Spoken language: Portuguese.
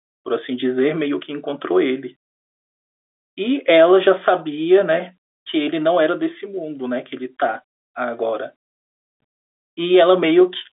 por assim dizer, meio que encontrou ele. E ela já sabia, né, que ele não era desse mundo, né, que ele tá agora. E ela meio